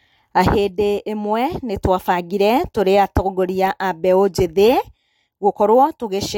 Hĩndĩ ĩmwe nĩ twabangire tũrĩ atongoria a mbeũ njĩthĩ gũkorwo tũgĩcera